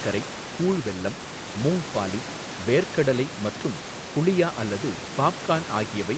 சர்க்கரை, கூழ் வெல்லம், மூங்ஃபாலி வேர்க்கடலை மற்றும் புளியா அல்லது பாப்கார்ன் ஆகியவை